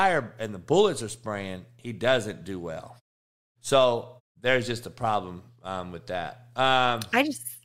fire and the bullets are spraying, he doesn't do well. So there's just a problem um, with that. Um, I just